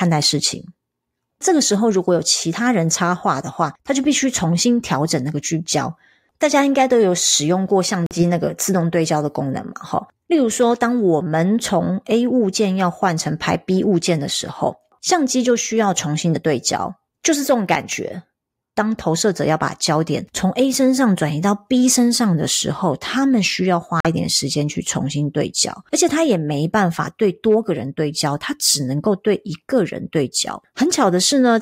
待事情。这个时候，如果有其他人插话的话，他就必须重新调整那个聚焦。大家应该都有使用过相机那个自动对焦的功能嘛？哈，例如说，当我们从 A 物件要换成拍 B 物件的时候，相机就需要重新的对焦，就是这种感觉。当投射者要把焦点从 A 身上转移到 B 身上的时候，他们需要花一点时间去重新对焦，而且他也没办法对多个人对焦，他只能够对一个人对焦。很巧的是呢，